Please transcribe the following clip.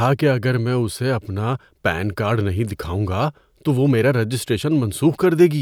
کہ اگر میں اسے اپنا پین کارڈ نہیں دکھاؤں گا تو وہ میرا رجسٹریشن منسوخ کر دے گی۔